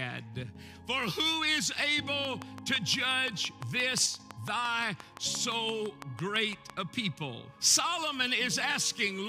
bad. For who is able to judge this thy so great a people? Solomon is asking,